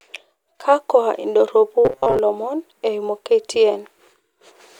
kwakwa indorropu oo ilomon eyimu k.t.n